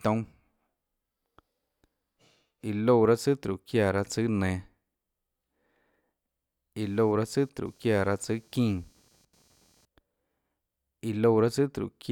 toúnâ, iã loúã raâ tsùàtróhå çiáã raâ tsùâ nenå, iã loúã raâ tsùàtróhå çiáã raâ tsùâ çínã, iã loúã raâ tsùàtróhå